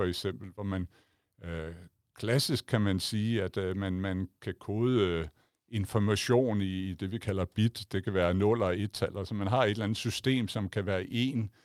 eksempel, hvor man øh, klassisk kan man sige, at øh, man, man kan kode øh, information i, det, vi kalder bit. Det kan være 0 og 1-tal, så man har et eller andet system, som kan være en